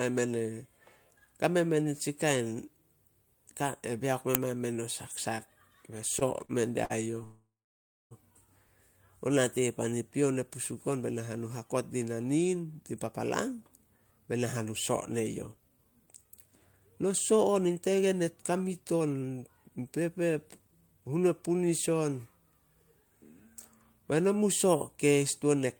Ai, men e kame men nitsi kain ka e beiok mema men o sak, so mendia youh. O nate pan i pion e pusuk on be nahanu hakot dina nil tein papalang, be nahanu so ne youh. No so on in tegen e kamit on in pepe hunoa punis on. Bae nomu so keis tuan e